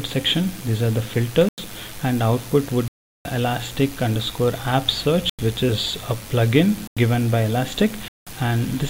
section these are the filters and output would the elastic underscore app search which is a plugin given by elastic and this